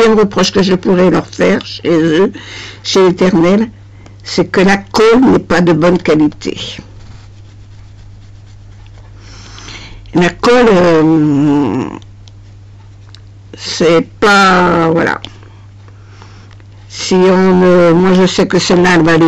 reproche que je pourrais leur faire chez eux, chez l'Éternel, c'est que la colle n'est pas de bonne qualité. La colle, euh, c'est pas, voilà. Si on, moi je sais que celle-là, elle va aller